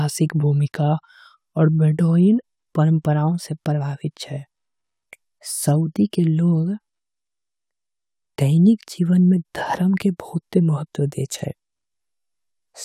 भूमिका से प्रभावित छे सऊदी। के लोग दैनिक जीवन में बहुते महत्व देय छे।